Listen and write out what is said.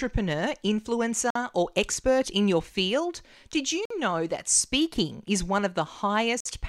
entrepreneur, influencer, or expert in your field? Did you know that speaking is one of the highest